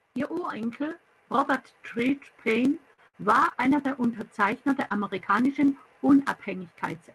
Ihr Urenkel, Robert Treat Paine, war einer der Unterzeichner der Amerikanischen Unabhängigkeitserklärung.